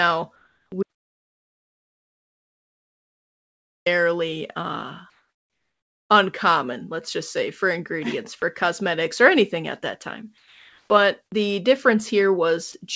Now, we necessarily uh, uncommon, let's just say, for ingredients for cosmetics or anything at that time. But the difference here was